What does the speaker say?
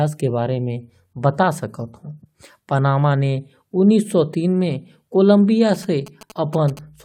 के बारे में बता सकत हो। कोलंबिया के इतिहास के बारे म कुछ खास बात। कोलंबिया के इतिहास कम से